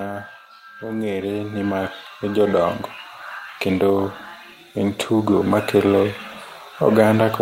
ong'ere ni mar jodongo. Kendo en tugo makelo oganda